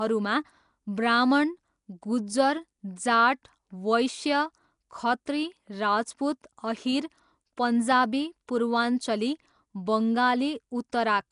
ब्राह्मण, गुज्जर, जाट, वैश्य, खत्री, राजपूत, अहिर, पन्जाबी, पूर्वाञ्चली, बङ्गाली, उत्तराखण्डी,